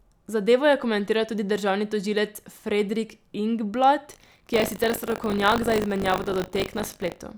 Zadevo je komentiral tudi državni tožilec Fredrik Ingblad, ki je sicer strokovnjak za izmenjavo datotek na spletu.